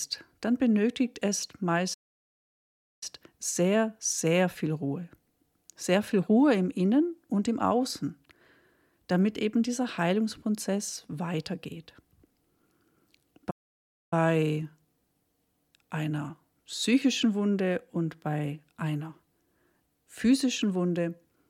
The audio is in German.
ist, dann benötigt es meist sehr, sehr viel Ruhe. Sehr viel Ruhe im Innen und im Außen, damit eben dieser Heilungsprozess weitergeht. Bei einer psychischen Wunde und bei einer physischen Wunde.